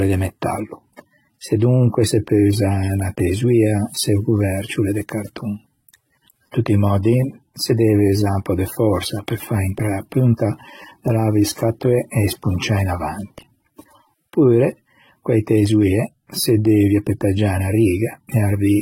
l'é de metallo, sedonque se peu usâ unna tesoia, se o covercio o l'é de carton. À tutti i mòddi se deve usâ un pö de fòrsa pe fâ intrâ a ponta de l'arviscatoe e sponciâ in avanti opure, co-e tesoie se deuvia pe taggiâ unna riga e arvî